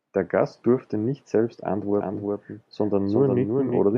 Der Gast durfte nicht selbst antworten, sondern nur nicken oder den